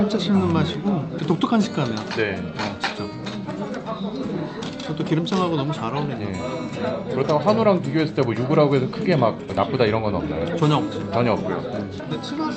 살짝 씹는 맛이고 그 독특한 식감이야 네. 또 기름장하고 너무 잘 어울리네요. 예. 그렇다고 한우랑 비교했을 때뭐 유부라고 해서 크게 막 나쁘다 이런 건 없나요? 전혀 없지. 전혀 없고요. 근데